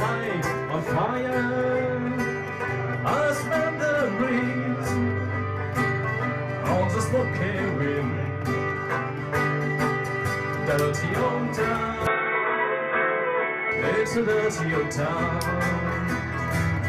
dirty old town It's a dirty old town